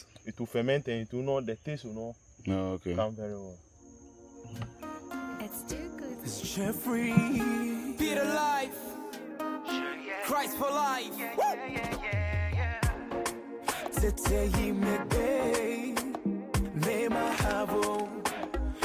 It will ferment and it will not, the taste will not No, okay. come very well. It's too good. It's Jeffrey. Be life. Christ for life. Yeah, yeah, yeah, teteimegei nemahavo